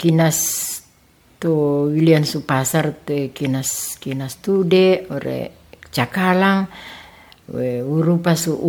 kinas tu wilian su pasar te kinos kinos tude ore', cakalang, wurupasu